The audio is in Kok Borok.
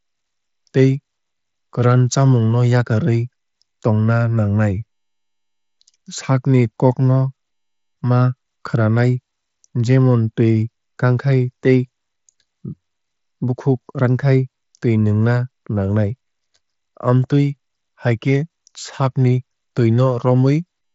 tei kwran chamung no yakarwui tongna nangnai. Saakni kokno ma khwnanai jemon twui kangkhai tei bukhuk rankhai twui nwngna nangnai. Amtwui hai khe saak ni twui no romwui